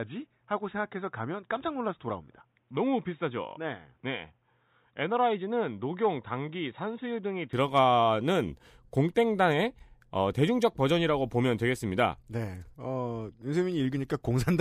하고 생각해서 가면 깜짝 놀라서 돌아옵니다. 너무 비싸죠. 네. 네. 에너라이즈는 녹용, 당기, 산수유 등이 들어가는 공땡당의 어, 대중적 버전이라고 보면 되겠습니다. 네. 어, 윤세민이 읽으니까 공산당처럼